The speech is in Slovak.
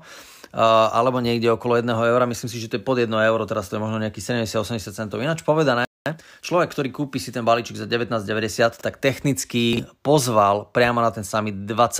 Eh, alebo niekde okolo 1 eura. Myslím si, že to je pod 1 euro, teraz to je možno nejaký 70-80 centov. Ináč povedané, človek, ktorý kúpi si ten balíček za 19,90, tak technicky pozval priamo na ten summit 20